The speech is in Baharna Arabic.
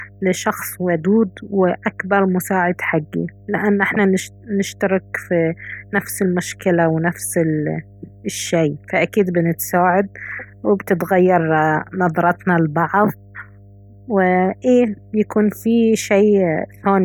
لشخص ودود وأكبر مساعد حقي لأنه احنا نشترك في نفس المشكلة ونفس الشي فأكيد بنتساعد وبتتغير نظرتنا لبعض وإيه بيكون فيه شي ثاني